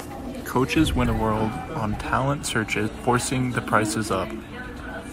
Coaches went the world on talent searches, forcing the prices up.